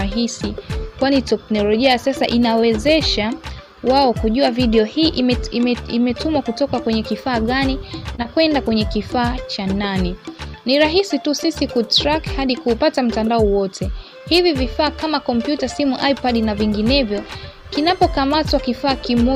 kirahisi, kwani teknolojia sasa inawezesha wao kujua video hii imetumwa ime, imetumwa kutoka kwenye kifaa gani na kwenda kwenye kifaa cha nani. Ni rahisi tu sisi kutrack hadi kuupata mtandao wote. Hivi vifaa kama kompyuta, simu, iPad na vinginevyo Kinapokamatwa kifaa kimoja,